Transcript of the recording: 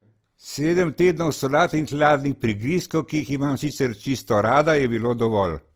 Sedem tednov solat in hladnih prigrizkov, ki jih imam sicer čisto rada, je bilo dovolj.